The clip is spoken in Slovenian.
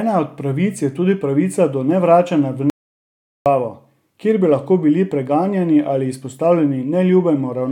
Ena od pravic je tudi pravica do nevračanja v državo, kjer bi lahko bili preganjani ali izpostavljeni neljubemu